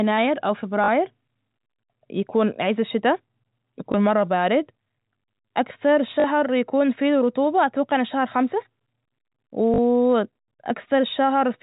يناير أو فبراير. يكون عز الشتاء يكون مرة بارد أكثر شهر يكون فيه رطوبة، أتوقع إن شهر خمسة و أكثر الشهر